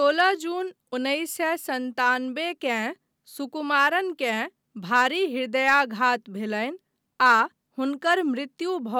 सोलह जून उन्नैस सए सन्तानबे केँ, सुकुमारनकेँ भारी हृदयाघात भेलनि आ हुनकर मृत्यु